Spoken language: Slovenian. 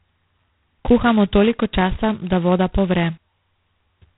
Kuhamo toliko časa, da voda povre.